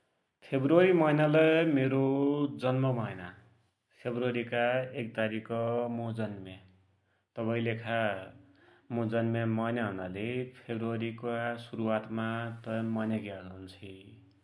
फ्रेवुवरी मैनालै मेरो जन्म मैना, फ्रेवुवरी एक तारिक मुइ जन्म्या, तवैकिलेखा मुइ जन्म्या मैना हुनाले फ्रेवुवरीका सुरुवातमा तै मैनाकी याद औन्छी ।